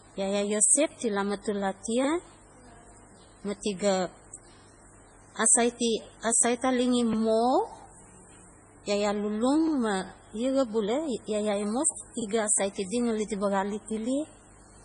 Yaya iosep tila matul atia ma ma tiga asaiti, asait alenxi mo yaya lulung, ma ya xa bula, yaya emos tiga asaiti di ngali di ba xale tile,